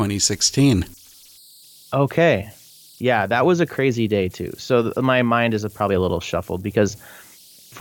2016. Okay. Yeah, that was a crazy day too. So th- my mind is probably a little shuffled because for